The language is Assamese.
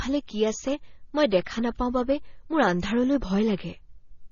কি আছে মই দেখা নাপাওঁ বাবে মোৰ আন্ধাৰলৈ ভয় লাগে।